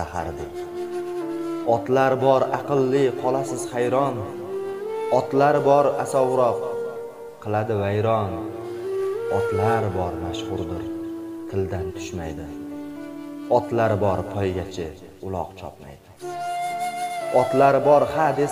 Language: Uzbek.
zahardek otlar bor aqlli qolasiz hayron otlar bor asovroq qiladi vayron otlar bor mashhurdir tildan tushmaydi otlari bor poygachi uloq chopmaydi otlari bor ha